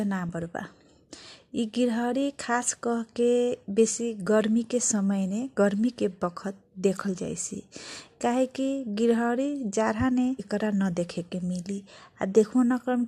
जनावरबा इगिरहरी खास कहके बेसी गर्मीके समयने गर्मीके बखत देखल जैसी काहेकी गिरहरी जरहाने जारहने नदेखेके मिलीआ देखबो नकरमकी